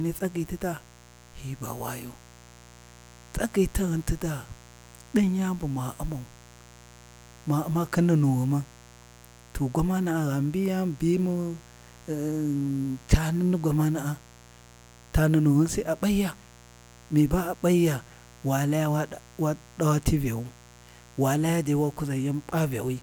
wunai tsagyi ti daa hi ba wayu, tsagyi taghun tidaa ɗin yani bu ma U’mau, ma U’ma khin munu ghuma, to gwamana’a gha mbiyani biyi mu cani ni gwamana’a ta nunu ghin Sai a ɓaiya, mi ba a ɓaiya, wa laya wa ɗauwa ti Vyawu, wa laya dai, wa kuʒa yan P’a Vyawi,